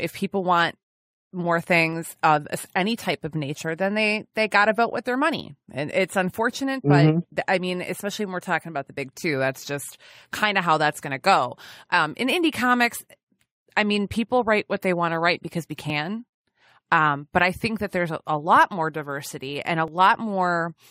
if people want more things of any type of nature, then they, they got to vote with their money. And it's unfortunate, but mm-hmm. I mean, especially when we're talking about the big two, that's just kind of how that's going to go. Um, in indie comics, I mean, people write what they want to write because we can. Um, but I think that there's a, a lot more diversity and a lot more,